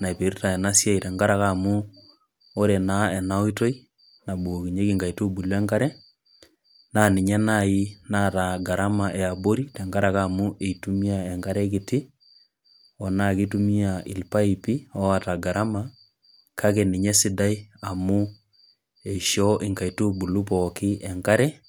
naipirta enasiai tenkaraki amu ore naa enoitoi nabukokinyeki nkaitubulu enkare, naa ninye nai naata gharama eabori, tenkaraki amu itumia enkare kiti,o naa kitumia irpaipi oota gharama, kake ninye esidai amu eishoo inkaitubulu pookin enkare,